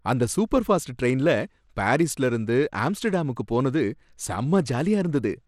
அந்த super fast டிரெயின்ல பாரிஸ்ல இருந்து ஆம்ஸ்டர்டாமுக்கு போனது செம்ம ஜாலியா இருந்தது.